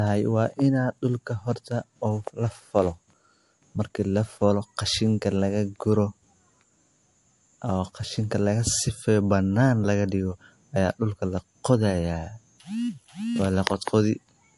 lahay waa inaa il ka farto oo lafalo, aa hawl muhiim